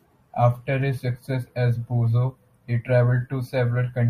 After his success as Bozo, he traveled to several